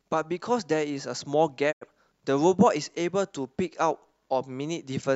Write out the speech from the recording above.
but because there is a small gap the robot is able to pick up on minute